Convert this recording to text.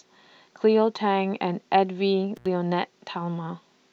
Cleo Thang and Edwy Lyonet Talma